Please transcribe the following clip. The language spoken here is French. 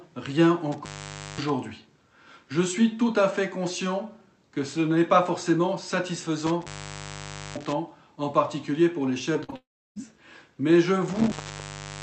rien aujourd'hui. Je suis tout à fait conscient que ce n'est pas forcément satisfaisant montant, en particulier pour les chefs d'entreprise. Mais je vous